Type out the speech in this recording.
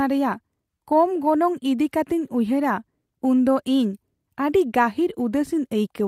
ᱨᱮᱭᱟᱜ ᱠᱚᱢ ᱜᱚᱱᱚᱝ ᱤᱫᱤ ᱠᱟᱛᱮᱧ ᱩᱭᱦᱟᱹᱨᱟ, ᱩᱱᱫᱚ ᱤᱧ ᱟᱹᱰᱤ ᱜᱟᱹᱦᱤᱨ ᱩᱫᱟᱹᱥᱤᱧ ᱟᱹᱭᱠᱟᱹᱣᱟ